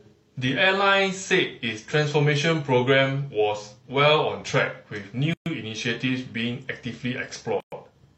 the airline said its transformation programme was well on track with new initiatives being actively explored